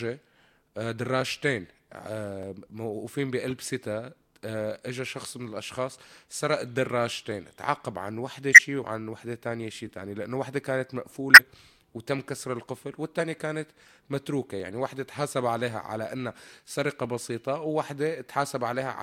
آه، دراجتين آه، موقوفين بقلب ستا آه، اجى شخص من الاشخاص سرق الدراجتين تعاقب عن وحده شيء وعن وحده تانية شيء تاني لانه وحده كانت مقفوله وتم كسر القفل والثانية كانت متروكة يعني وحده تحاسب عليها على أنها سرقة بسيطة وواحدة تحاسب عليها